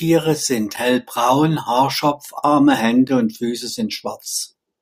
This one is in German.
sind hellbraun, Haarschopf, Arme, Hände und Füße sind schwarz.